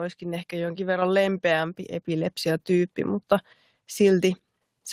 olisikin ehkä jonkin verran lempeämpi epilepsiatyyppi, mutta – silti se